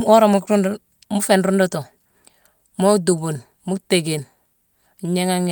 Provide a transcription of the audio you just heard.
wora-mu-ruundu-mu féé nruundutu, moo duubune, mu téékine. Ngnééghaghini.